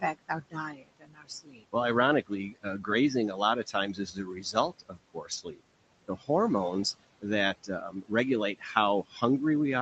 affect our diet and our sleep? Well, ironically, uh, grazing a lot of times is the result of poor sleep. The hormones that um, regulate how hungry we